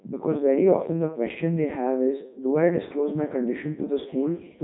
because very often the question they have is do I disclose my condition to the school